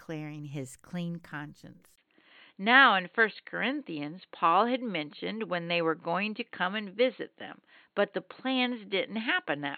declaring his clean conscience. Now, in 1 Corinthians, Paul had mentioned when they were going to come and visit them, but the plans didn't happen that